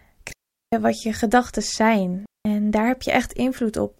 creëren wat je gedachten zijn. En daar heb je echt invloed op.